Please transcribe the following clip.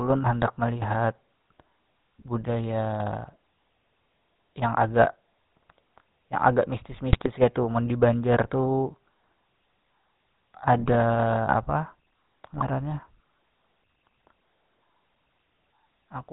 ulun handak malihat budaya yang agak yang agak mistis mistis kayatu mun di banjar tu ada apa ngarannya aku